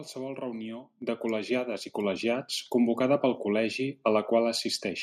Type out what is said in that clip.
qualsevol reunió de les col·legiades i els col·legiats convocada pel Col·legi a la qual assisteixi.